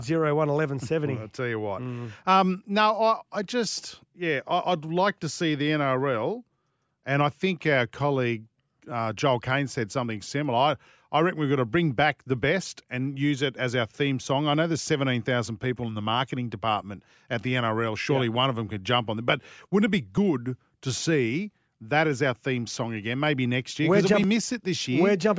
1170. I'll tell you what. Mm. Um, no, I, I just, yeah, I, would like to see the NRL, and I think our colleague uh, Joel Kane said something similar. I, I reckon we've got to bring back the best and use it as our theme song. I know there's 17,000 people in the marketing department at the NRL. Surely yeah. one of them could jump on it. But wouldn't it be good to see – that is our theme song again. Maybe next year because jump- we miss it this year. We're jumping